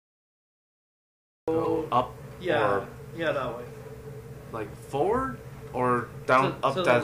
go, go up. Yeah. yeah, that way. Like forward or down to, up to that the,